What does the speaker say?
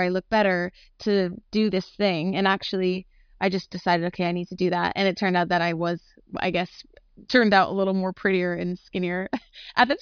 I look better to do this thing. And actually, I just decided, okay, I need to do that. And it turned out that I was, I guess, turned out a little more prettier and skinnier at the